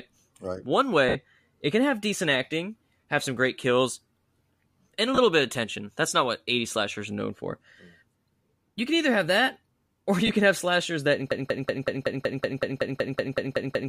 Right. One way, it can have decent acting, have some great kills, and a little bit of tension. That's not what 80 slashers are known for. You can either have that, or you can have slashers that include